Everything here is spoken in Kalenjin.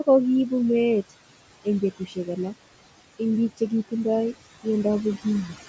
ko ne kiipu meet ing petushek alak ing piik che kitindoi HIV/AIDS.(miondop ukimwi)